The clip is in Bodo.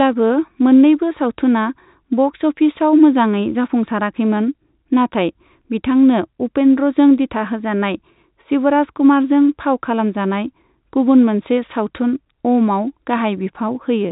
अब्लाबो मोन्नैबो सावथुना बक्स अफिसाव मोजाङै जाफुंसाराखैमोन, नाथाय बिथांनो उपेन्द्रजों दिथाहोजानाय शिवराजकुमारजों फाव खालामजानाय गुबुन मोनसे सावथुन अमआव गाहाय बिफाव होयो।